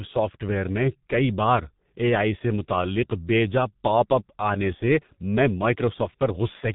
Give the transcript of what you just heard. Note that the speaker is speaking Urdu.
سافٹ ویئر میں کئی بار اے آئی سے متعلق بیجا پاپ اپ آنے سے میں مائیکروسافٹ پر غصہ